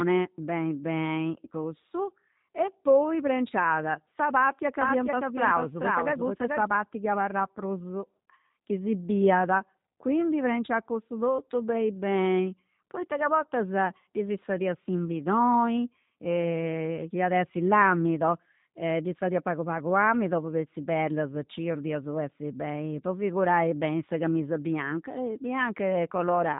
beni beni cussu e poi prenciat sa parti a ca fiant i' straus poita ca cussa est sa parti chi abarrat prus chi si biiat, duncas prenciat cussu totu beni beni poita ca a bortas ddis fadiat s'imbidoni, chi at essi l'amido e ddis fadiat pagu pagu amidu po bessiri bellas cirdias po essi beni, po figurai beni sa camisa bianca e bianca e colorada